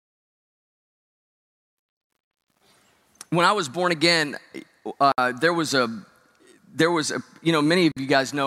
when I was born again, uh, there was a there was a, you know many of you guys know